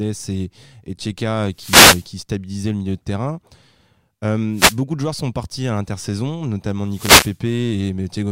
et, et qui, qui stabilisaient le milieu de terrain. beaucoup de joueurs sont partis à l'intersaison, notamment Nicolas Pepe et Thiago